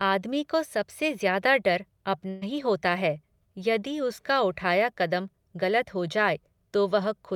आदमी को सबसे ज़्यादा डर, अपना ही होता है, यदि उसका उठाया कदम, गलत हो जाए, तो वह खुद